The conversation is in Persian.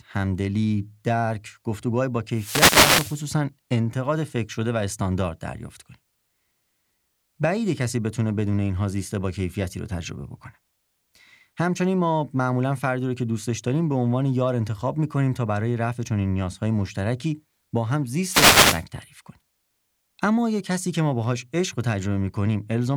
همدلی، درک، گفتگوهای با کیفیت و حتی خصوصا انتقاد فکر شده و استاندارد دریافت کنیم. بعید کسی بتونه بدون اینها زیسته با کیفیتی رو تجربه بکنه. همچنین ما معمولا فردی رو که دوستش داریم به عنوان یار انتخاب میکنیم تا برای رفع چنین نیازهای مشترکی با هم زیست مشترک تعریف کنیم. اما یه کسی که ما باهاش عشق و تجربه میکنیم الزاما